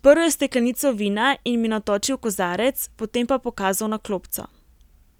Odprl je steklenico vina in mi natočil kozarec, potem pa pokazal na klopco.